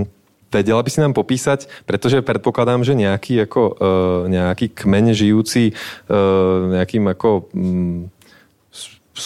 vedela by si nám popísať, pretože predpokladám, že nějaký, jako, uh, nějaký kmeň žijící uh, nějakým jako um,